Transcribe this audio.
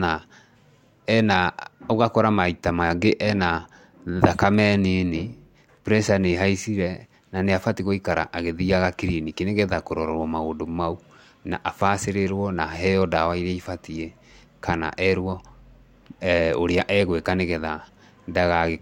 ena, ena maita maingĩ ena thakame nini, pureca nĩ ĩhaicire na nĩ abatiĩ gũikara agĩthiaga kiriniki nĩgetha kũrorwo maũndũ mau na abacĩrĩrwo na aheo ndawa iria ibatiĩ kana erwo ũrĩa egũĩka nĩgetha ndagagĩkorwo